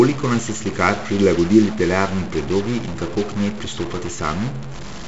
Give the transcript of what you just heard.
Koliko naj se slikar prilagodi literarni predlogi in kako k njej pristopate sami?